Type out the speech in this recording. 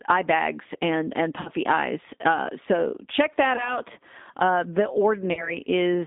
eye bags and and puffy eyes. Uh, so check that out. Uh, the Ordinary is